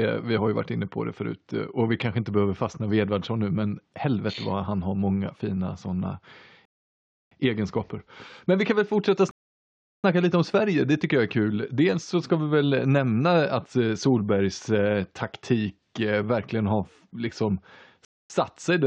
Det, vi har ju varit inne på det förut eh, och vi kanske inte behöver fastna vid Edvardsson nu men helvete vad han har många fina sådana egenskaper. Men vi kan väl fortsätta snacka lite om Sverige, det tycker jag är kul. Dels så ska vi väl nämna att eh, Solbergs eh, taktik eh, verkligen har liksom satt sig det